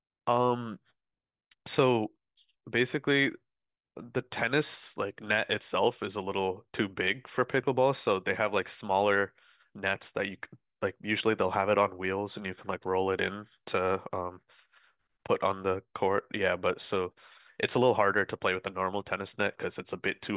Um, so basically the tennis like net itself is a little too big for pickleball, so they have like smaller nets that you c- like usually they'll have it on wheels and you can like roll it in to um put on the court. Yeah, but so it's a little harder to play with the normal tennis net because it's a bit too